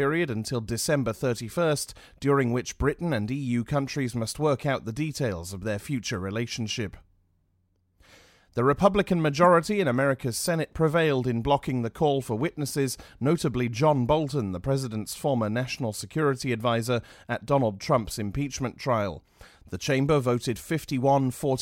period until December 31st, during which Britain and EU countries must work out the details of their future relationship. The Republican majority in America's Senate prevailed in blocking the call for witnesses, notably John Bolton, the president's former national security adviser at Donald Trump's impeachment trial. The chamber voted 51